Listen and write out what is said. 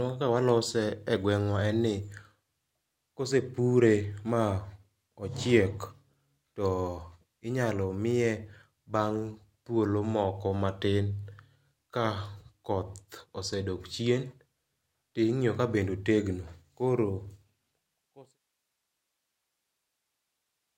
ni kaka walose e gweng'wa en ni kosepure ma ochiek to inyalo iye bang' thuol moko matin ka koth osedok chien ting'iyo ka bende otegno. Koro kosetegno to wadhi e puodho